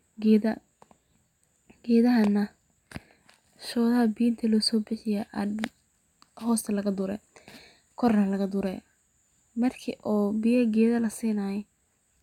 gedaha oo shodaha inti biyo lagasobuxiye oo kor iyo